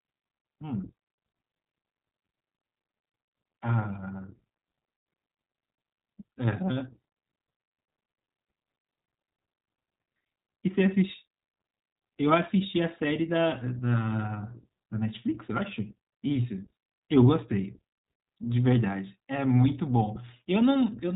Hum. Ah, aham. E você assiste? Eu assisti a série da, da, da Netflix, eu acho. Isso. Eu gostei, de verdade. É muito bom. Eu não, eu